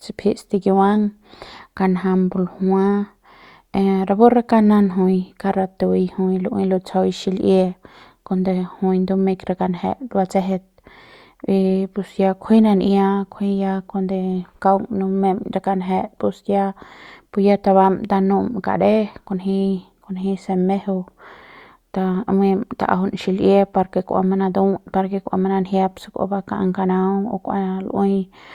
stipijit stikiuang kanjam buljua e rapu re kanan jui kauk ratui jui lu'ui lutsjau xil'ie kuande jui numeiñ re kanjet batsjet y pus ya kunji nan'ia kujui ya kuande kaung numen re kanjet pus ya pus ya tubam tanu'um kade kunji kunji se mejeu ta mi tajaun xil'ie par ke kua manatu'ut par kua mananjiep se kua baka'am kanaung o kua lu'ui.